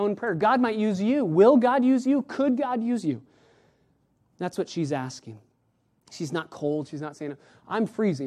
own prayer. God might use you. Will God use you? Could God use you? That's what she's asking. She's not cold. She's not saying, I'm freezing.